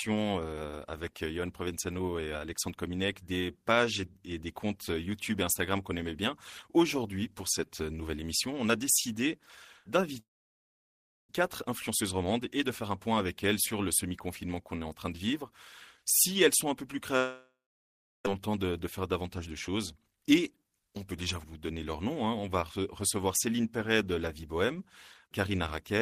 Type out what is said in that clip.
émission euh, avec Johan Provenzano et Alexandre Kominek des pages et, des comptes YouTube et Instagram qu'on aimait bien. Aujourd'hui, pour cette nouvelle émission, on a décidé d'inviter quatre influenceuses romandes et de faire un point avec elles sur le semi-confinement qu'on est en train de vivre, si elles sont un peu plus créatives ont le temps de, faire davantage de choses. Et on peut déjà vous donner leur nom. Hein. On va recevoir Céline Perret de La Vie Bohème, Karina Raquel,